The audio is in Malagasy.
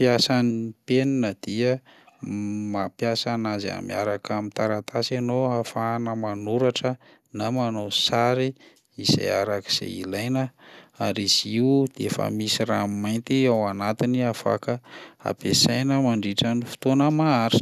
fiasan'ny penina dia: m- mampiasa anazy a- miaraka amin'ny taratasy ahafahana manoratra na manao sary izay arak'izay ilaina ary izy io de efa misy rano mainty ao anatiny afaka ampiasaina mandritran'ny fotoana maharitra.